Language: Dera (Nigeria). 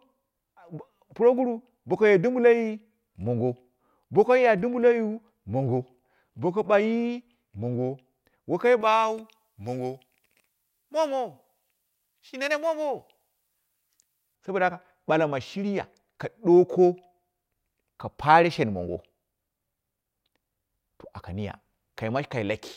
au a proguru bokaye dumbuloi mongo, bokaya dumbulou mongo, boka baghi mongo wakai baghau mongo, momowo, shi nene momowo, sabida haka bulama shiriya, ka duwako ka pare shan mango to aka niya kaima ka laki,